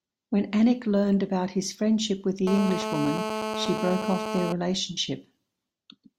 When Annick learned about his friendship with the Englishwoman, she broke off their relationship.